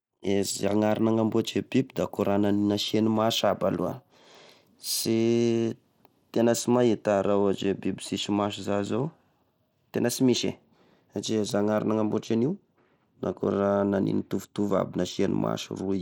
E zagnahary nagnambôtry e biby da akô raha nasiany maso aby aloa! Sy tegna sy mahita aho raha ohatry e biby sisy maso za zao tena sy misy! E satria e zagnahary nagnambôtry an'io akô raha naniny mitovitovy aby nasiany maso roy.